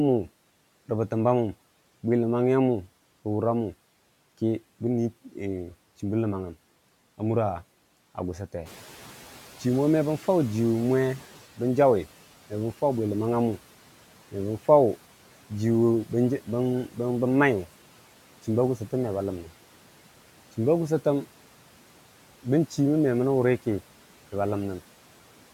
rə wa bəttəbdyu tən wurə nai bən chimbə ləmmangən a mura gusəte chumome mən bən fau ju bən jauwi rə jiwun bən maiyu kə chimba gusətəm me ba ləmnəng chumba gusətəm bən chumə meməm wurə kə me ba ləmnəng